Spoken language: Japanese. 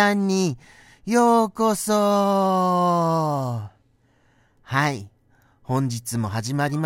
誕にようこそはい本日も始まりま